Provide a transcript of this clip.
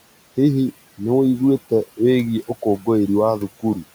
Hihi, nĩ wĩuguĩte wĩgie ũkũngũĩri wa thukuru?